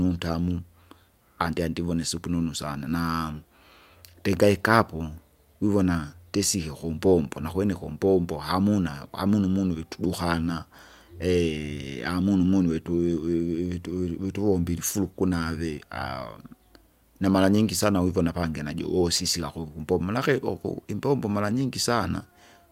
ntamu, andia ndivone supu nunu sana, naa, ndingaikapo vivona ndisike kumbombo, nakwene kumbombo hamuna, hamuna umunu vitudukana, hamuna umunu wetu- we- we- we- witu- witu uvombile nave, na maranyingi sana vivona apange najuwosisika kuvumbombo nake uku imbombo maranyingi sana,